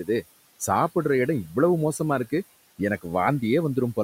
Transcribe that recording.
இது! சாப்பிடுற இடம் இவ்வளவு மோசமா இருக்கு, எனக்கு வாந்தியே வந்துரும் போல.